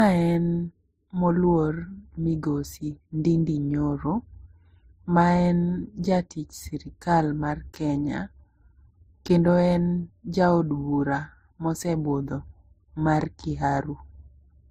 Mae en moluor Migosi Ndindi Nyoro ma en jatich sirikal mar Kenya kendo en ja od bura mosebudho mar Kiaru.